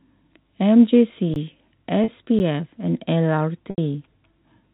M J C S P F and L R T